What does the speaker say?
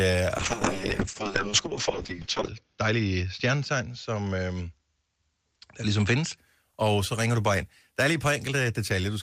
øh, har øh, fået lavet horoskoper for de 12 dejlige stjernetegn, som øh, der ligesom findes, og så ringer du bare ind. Der er lige et par enkelte detaljer, du